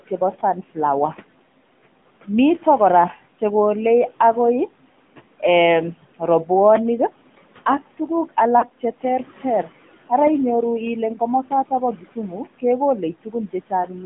chebo sunflower mito kora chekolei akoi robuanik ak tuguk alak cheterter Ara inyoru ile komosata bo Kisumu kekolei tugun chechang'